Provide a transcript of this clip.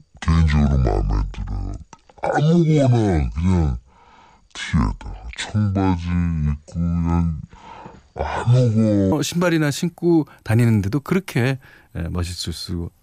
개인적으로 마음에 들어요. 아무거나 그냥 티에다가 청바지 입고 그냥 아무거 신발이나 신고 다니는데도 그렇게 예, 멋있을 수가